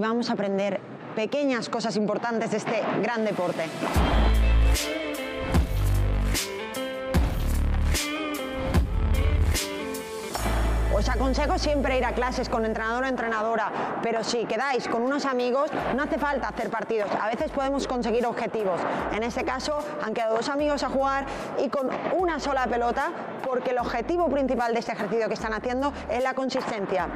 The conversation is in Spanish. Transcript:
vamos a aprender pequeñas cosas importantes de este gran deporte. Consejo siempre ir a clases con entrenador o entrenadora, pero si quedáis con unos amigos, no hace falta hacer partidos. A veces podemos conseguir objetivos. En este caso, han quedado dos amigos a jugar y con una sola pelota, porque el objetivo principal de este ejercicio que están haciendo es la consistencia,